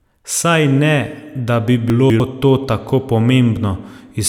Saj ne, da bi bilo to tako pomembno,